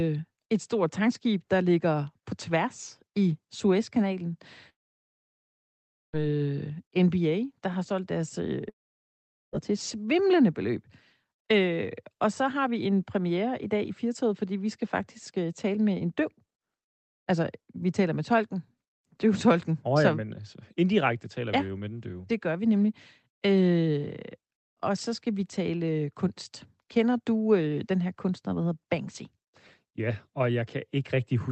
et stort tankskib, der ligger på tværs i Suezkanalen. øh, NBA, der har solgt deres øh, til svimlende beløb. Øh, og så har vi en premiere i dag i Firtoget, fordi vi skal faktisk øh, tale med en døv. Altså, vi taler med tolken, døvtolken. Åh oh, ja, som, men altså, indirekte taler ja, vi jo med den døve. det gør vi nemlig. Øh, og så skal vi tale kunst. Kender du øh, den her kunstner, der hedder Banksy? Ja, og jeg kan ikke rigtig